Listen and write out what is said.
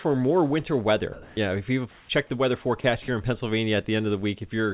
for more winter weather, yeah, if you've checked the weather forecast here in Pennsylvania at the end of the week, if you're